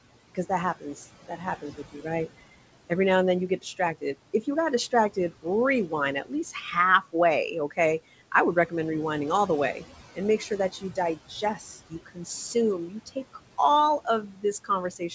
Because that happens. That happens with you, right? Every now and then you get distracted. If you got distracted, rewind at least halfway, okay? I would recommend rewinding all the way and make sure that you digest, you consume, you take all of this conversation